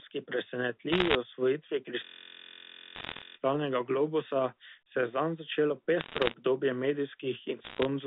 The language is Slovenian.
presenetljivi osvojitvi kristalnega globusa se je zanj začelo pestro obdobje medijskih in